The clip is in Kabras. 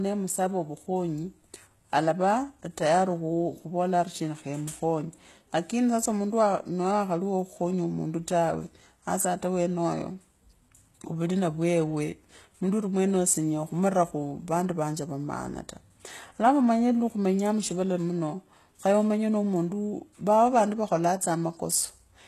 nemusava ovukhonyi alava tayari ku, khuyola ari shina kemukhonye lakini sasa mundu wakali khukhonya mundu tawe hasa ata rnwenoyovulina vweuwe. mundu alimwenoyosenyela khumura mnwandu vanje va maana ta, alafu ormanye mwakhumenyanga mushivala shino, khaye omanyane na mundu. vaotsa vandu vakholonga makoso